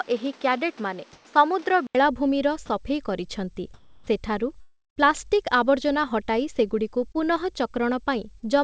ଏହି କ୍ୟାଡେଟ୍‌ମାନେ ସମୁଦ୍ର ବେଳାଭୂମିର ସଫେଇ କରିଛନ୍ତି । ସେଠାରୁ ପ୍ଲାଷ୍ଟିକ୍ ଆବର୍ଜନା ହଟାଇ ସେଗୁଡ଼ିକୁ ପୁନଃଚକ୍ରଣ ପାଇଁ